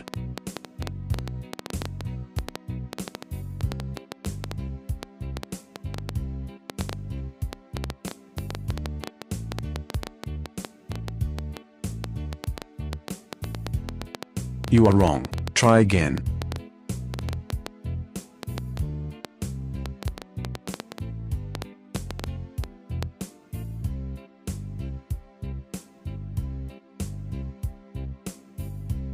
You are wrong. Try again.